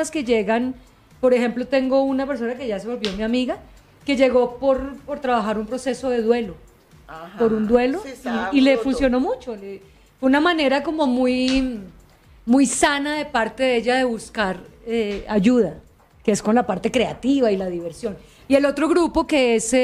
que llegan, por ejemplo, tengo una persona que ya se volvió mi amiga, que llegó por, trabajar un proceso de duelo, por un duelo, y, le funcionó mucho. fue una manera como muy, muy sana de parte de ella de buscar eh, ayuda que es con la parte creativa y la diversión. Y el otro grupo que es